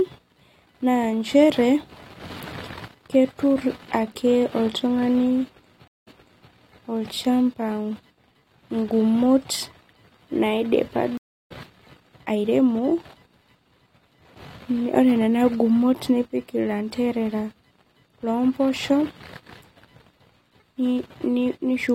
na chere ketur ake oltungani olchamba ngumot naidipa airemo, ore nona gumot nipik ilanderera lompoosho nishukoki